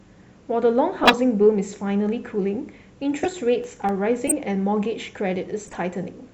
while the long housing boom is finally cooling interest rates are rising and mortgage credit is tightening